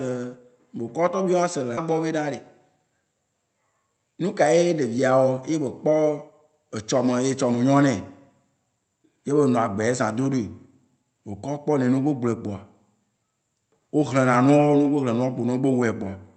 bokɔa wó trɔ biɔ na se le gbɔ na ɖe, nuka ye ɖevia wɔ ye be kpɔ etsɔ me, ye etsɔme nyo nɛ, ye be nɔ agbea ye ezã do dui? Bokɔwó kpɔ nɛ. Ne wó gbe gblɔe kpoa, wó hlẽ na nua wó. Ne wó hlẽ nua wó, kpo ne wó gbe wɔe kpoa,